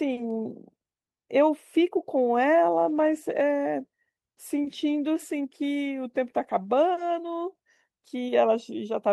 eu fico com ela, mas é, sentindo assim que o tempo tá acabando, que ela j- já tá